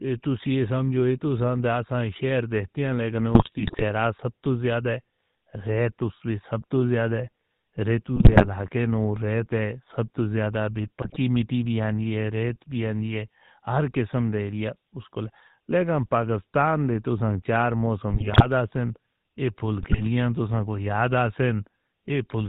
ریتو دے الحاقینو ریت ہے، سب تو زیادہ۔ بھی پکی مٹی بھی آنی ہے، ریت بھی آنی ہے، ہر قسم دھیر اُسکو لگا۔ ہم پاکستان دے دو سنگ چار موسم یاد، آسان یے پھلکھیلیاں تو سنگ یاد۔ آسان یے